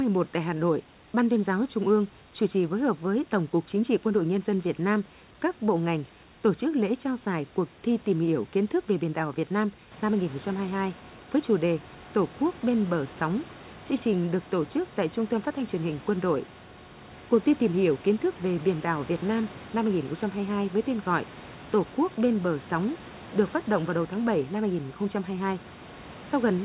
11 tại Hà Nội, Ban tuyên giáo Trung ương chủ trì phối hợp với Tổng cục Chính trị Quân đội Nhân dân Việt Nam, các bộ ngành tổ chức lễ trao giải cuộc thi tìm hiểu kiến thức về biển đảo Việt Nam năm 2022 với chủ đề Tổ quốc bên bờ sóng – Chương trình được tổ chức tại Trung tâm Phát thanh Truyền hình Quân đội. Cuộc thi tìm hiểu kiến thức về biển đảo Việt Nam năm 2022 với tên gọi Tổ quốc bên bờ sóng được phát động vào đầu tháng 7 năm 2022. Sau gần